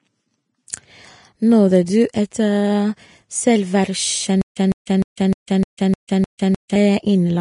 - Nådde du et selverkjennelsens ble